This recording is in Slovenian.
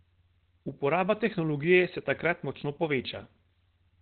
Uporaba tehnologije se takrat močno poveča!